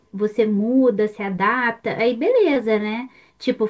você muda, se adapta? Aí beleza, né? Tipo,